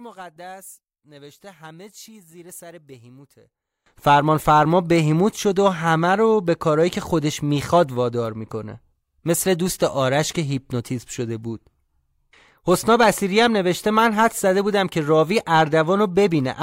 مقدس نوشته همه چیز زیر سر بهیموته فرمان فرما بهیموت شد و همه رو به کارهایی که خودش میخواد وادار میکنه مثل دوست آرش که هیپنوتیزم شده بود حسنا بسیری هم نوشته من حد زده بودم که راوی اردوان رو ببینه